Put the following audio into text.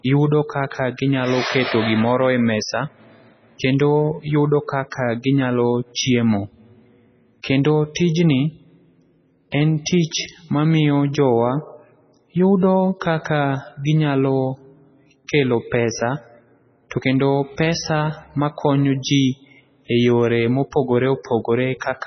yudo kaka ginyalo keto gimoro e mesa kendo yudo kaka ginyalo chiemo. Kendo tijni en tich mamiyo jowa yudo kaka ginyalo kelo pesa to kendo pesa makonyo jii e yore mopogore opogore kaka